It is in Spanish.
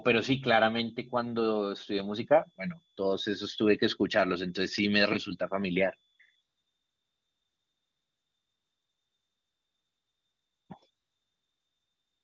pero sí, claramente cuando estudié música, bueno, todos esos tuve que escucharlos, entonces sí me resulta familiar.